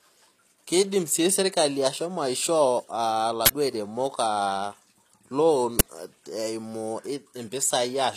kidim si serkali ashomo aishoo laduo aremok loan eimu mpisai